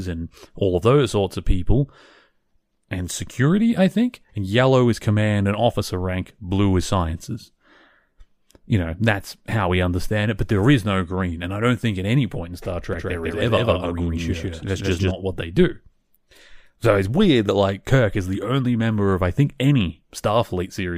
and all of those sorts of people and security, I think. And yellow is command and officer rank, blue is sciences. You know, that's how we understand it, but there is no green, and I don't think at any point in Star Trek there is ever a green shirt. That's just not what they do. So it's weird that, like, Kirk is the only member of, I think, any Starfleet series